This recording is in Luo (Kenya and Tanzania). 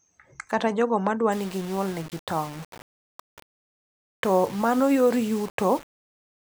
Kata jogo madwani ginyuol negi tong', to mano yor yuto